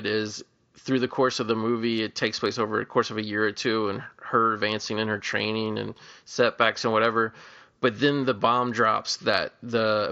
is through the course of the movie it takes place over the course of a year or two and her advancing in her training and setbacks and whatever but then the bomb drops that the